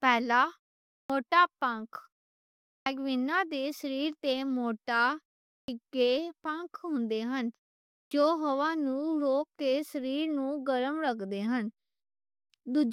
پہلا، موٹے پر، پینگوئناں دے جسم تے موٹا تکیہ ورگے پر ہوندے نیں۔ جو ہوا نوں روک کے جسم نوں گرم رکھدے نیں۔